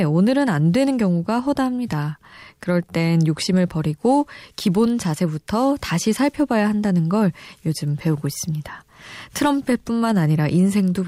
오늘은 안 되는 경우가 허다합니다. 그럴 땐 욕심을 버리고 기본 자세부터 다시 살펴봐야 한다는 걸 요즘 배우고 있습니다. 트럼펫뿐만 아니라 인생도